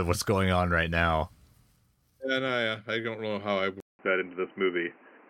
what's going on right now. And I, I don't know how I would work that into this movie.